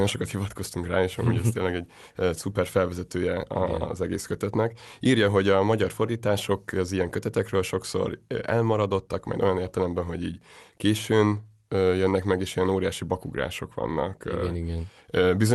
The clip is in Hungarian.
sokat hivatkoztunk rá, és amúgy ez tényleg egy szuper felvezetője az egész kötetnek. Írja, hogy a magyar fordítások az ilyen kötetekről sokszor elmaradottak, majd olyan értelemben, hogy így későn jönnek meg, és ilyen óriási bakugrások vannak. Igen, igen. Bizonyos